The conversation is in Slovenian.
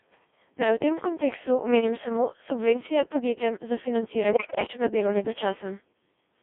Naj v tem kontekstu omenim samo subvencije podjetjem za financiranje krajšega delovnega časa.